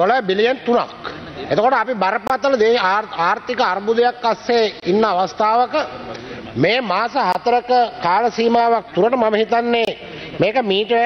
dollar billion 3ක් එතකොට අපි බරපතල දේ ආර්ථික අර්බුදයක් අස්සේ ඉන්න අවස්ථාවක මේ මාස හතරක කාල සීමාවක් තුරට මම හිතන්නේ මේක මීට